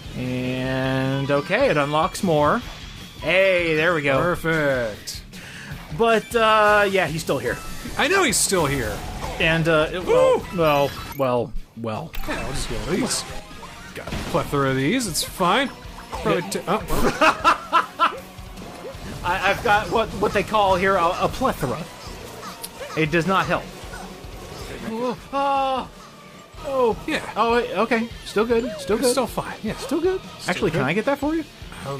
And okay, it unlocks more. Hey, there we go. Perfect. But uh, yeah, he's still here. I know he's still here. And uh, it, well, well, well, well. Yeah, I'll just go got a plethora of these. It's fine. Probably t- oh, I, have got what what they call here a, a plethora. It does not help. Oh, oh, oh, yeah. Oh, okay. Still good. Still good. still fine. Yeah, still good. Still Actually, good. can I get that for you? I don't